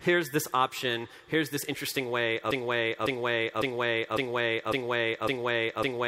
here's this option, here's this interesting way of